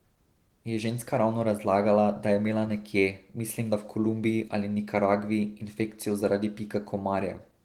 Je ženska ravno razlagala, da je imela nekje, mislim da v Kolumbiji ali Nikaragvi, infekcijo zaradi pika komarja.